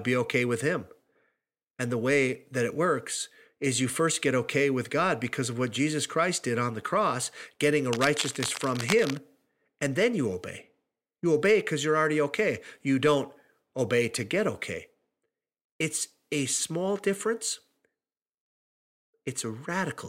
be okay with him. And the way that it works is you first get okay with God because of what Jesus Christ did on the cross, getting a righteousness from him, and then you obey. You obey because you're already okay. You don't obey to get okay. It's a small difference, it's a radical